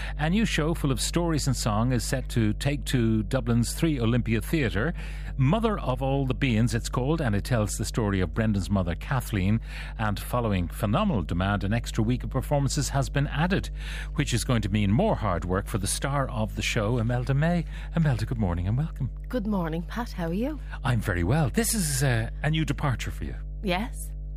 a new show full of stories and song is set to take to Dublin's Three Olympia Theatre. Mother of All the Behans, it's called, and it tells the story of Brendan's mother, Kathleen, and following phenomenal demand, an extra week of performances has been added, which is going to mean more hard work for the star of the show, Imelda May. Imelda, good morning and welcome. Good morning, Pat. How are you? I'm very well. This is a, uh, a new departure for you. Yes,